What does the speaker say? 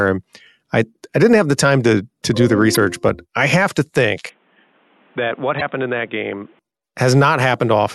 And I, I didn't have the time to, to do the research, but I have to think that what happened in that game has not happened